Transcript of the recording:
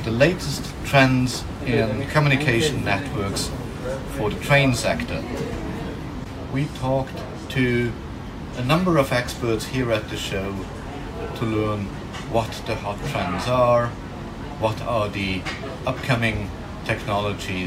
the latest trends in communication networks for the train sector. We talked to a number of experts here at the show to learn what the hot trends are, what are the upcoming technologies